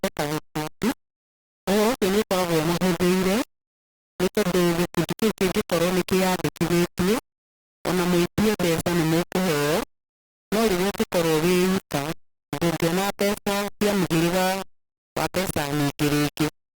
gĩkundi, ũhoro ũcio nĩ ukoragwo ũmahũthĩire, nĩ tondũ gĩkundĩ kĩu kĩngĩkorwo nĩ kĩyandĩkithĩtie, ona mũĩtie mbeca nĩ mũkũheo, no rĩrĩa ũngĩkorwo wĩ ika ndũngĩona mbeca cia mũhĩrĩga wa mbeca nyingĩ rĩngĩ,